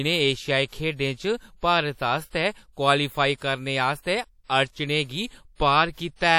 जि'नें एशियाई खेढें च भारत आस्तै क्वालीफाई करने आस्तै अड़चनें गी पार कीता